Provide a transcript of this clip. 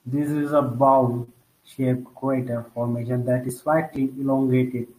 This is a bowl-shaped crater formation that is slightly elongated